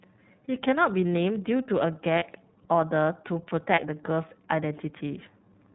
he cannot be named due to a gag order to protect the girl's identity